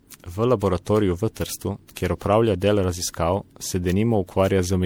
V laboratoriju v Trstu, kjer opravlja del raziskav, se denimo ukvarja z